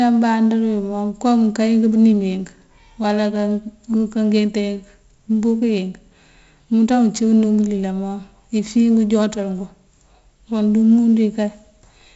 bandí wí kom mënká yink bënim yink wala kangeente yink mëmbúk yink umenţa wuŋ cíwun ngëlilan mom ifíin ngëjooţal nguŋ. Kon dí umundu wí kay